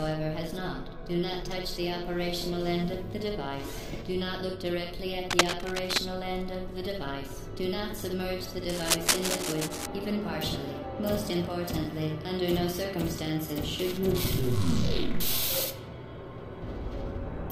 however, has not. Do not touch the operational end of the device. Do not look directly at the operational end of the device. Do not submerge the device in liquid, even partially. Most importantly, under no circumstances should you...